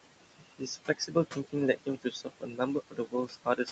his flexible thinking led him to solve a number of the world's hardest math